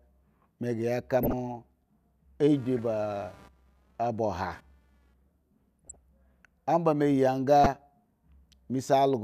me ghre ya ka moa agbi ba aba ha omba me yi nga me sii algo